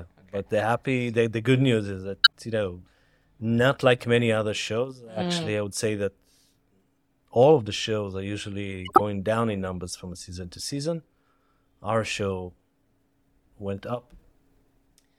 Okay. But the happy, the, the good news is that you know, not like many other shows. Mm. Actually, mm. I would say that all of the shows are usually going down in numbers from season to season. Our show went up.